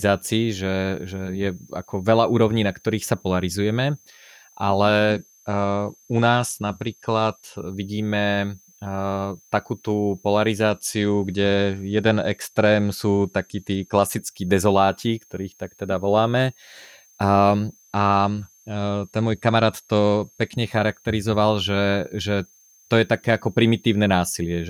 polarizácii, že, že je ako veľa úrovní, na ktorých sa polarizujeme, ale u nás napríklad vidíme takú tú polarizáciu, kde jeden extrém sú takí tí klasickí dezoláti, ktorých tak teda voláme. Ehm, a, a ten môj kamarát to pekne charakterizoval, že, že to je také ako primitívne násilie,